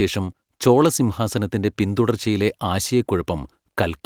ചോളസിംഹാസനത്തിന്റെ പിന്തുടർച്ചയിലെ ആശയക്കുഴപ്പം കൽക്കി